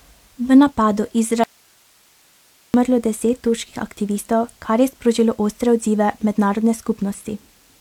V napadu izraelskih umrlo deset turških aktivistov, kar je sprožilo ostre odzive mednarodne skupnosti.